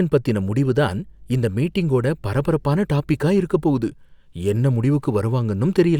பத்தின முடிவுதான் இந்த மீட்டிங்கோட பரபரப்பான டாபிக்கா இருக்கப் போகுது, என்ன முடிவுக்கு வருவாங்கன்னும் தெரியல.